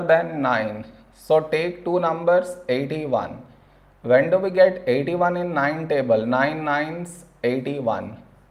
than 9. So take two numbers 81. When do we get 81 in 9 table? 9 nines 81.